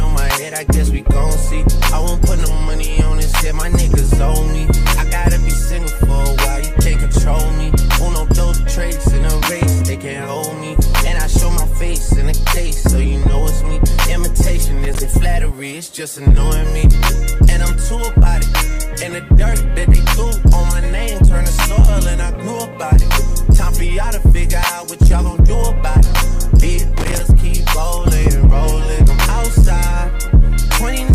worry, it's just annoying me. And I'm too about it. And the dirt that they.